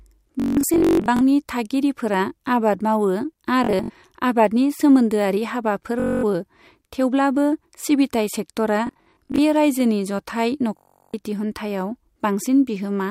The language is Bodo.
बांसिन बिबांनि थागिरिफोरा आबाद मावो आरो आबादनि सोमोन्दोआरि हाबाफोर मावो, थेवब्लाबो सिबिथाइ सेक्टरा बे रायजोनि जथाइ नखरारि दिहुन्थायाव बांसिन बिहोमा